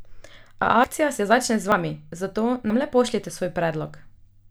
A akcija se začne z vami, zato nam le pošljite svoj predlog.